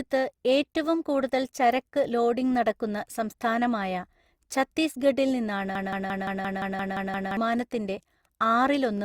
ഏറ്റവും കൂടുതൽ ചരക്ക് ലോഡിംഗ് നടക്കുന്ന സംസ്ഥാനമായ ഛത്തീസ്ഗഢിൽ നിന്നാണ് വരുമാനത്തിന്റെ ആറിലൊന്ന്